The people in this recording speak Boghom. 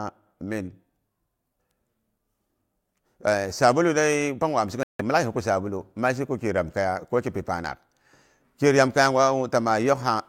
pantananyin, sabulu dei pangwa an sheka mi laak yihung ku sabulu ma sheko ki ryam kaya koki pi panak. Ki ryam kaya gwawu tamaa yokha